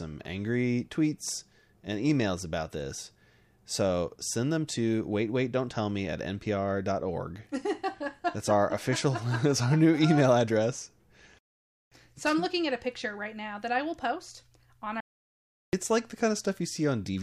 some angry tweets and emails about this. So send them to wait, wait, don't tell me at npr.org. that's our official, that's our new email address. So I'm looking at a picture right now that I will post on our It's like the kind of stuff you see on